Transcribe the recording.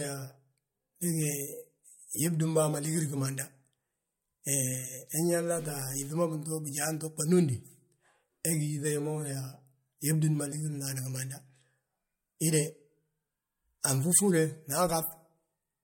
yaa bég yóbdim bàa ma lígiri gimanda. Hee inyalnate, yíti ma bijaa ntuugbe núndi, he gí yíŧe hi ma húri yaa yóbdini ma lígiri ndaani gimanda. Hide anfúfure nda agaŧ,